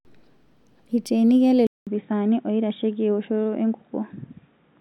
Eitenikia lelo opisaani oitasheki eoshoto enkukuo